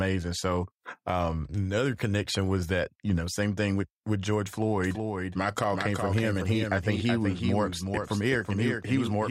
amazing so um, another connection was that you know same thing with with george floyd my call came from him and he i think he was more upset from eric and he he was more